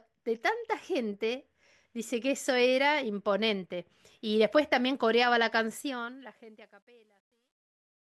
de tanta gente, dice que eso era imponente. Y después también coreaba la canción, la gente a capela, ¿sí?